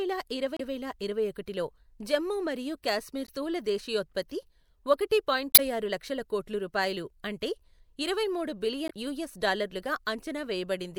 ఇరవై రెండువేల ఇరవైఒకటిలో జమ్మూ మరియు కాశ్మీర్ స్థూల దేశీయోత్పత్తి, ఒకటి పాయింట్ డభైఆరు లక్షల కోట్లు రూపాయలు అంటే ఇరవై మూడు బిలియన్లు యూఎస్ డాలర్లుగా అంచనా వేయబడింది.